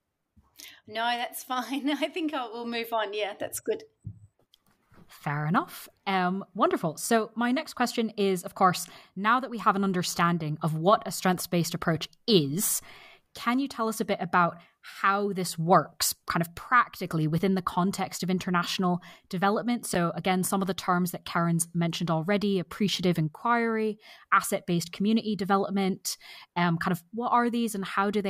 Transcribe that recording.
No, that's fine. I think I will move on. Yeah, that's good. Fair enough. Um, wonderful. So, my next question is of course, now that we have an understanding of what a strengths based approach is, can you tell us a bit about how this works kind of practically within the context of international development? So, again, some of the terms that Keren's mentioned already appreciative inquiry, asset based community development, um, kind of what are these and how do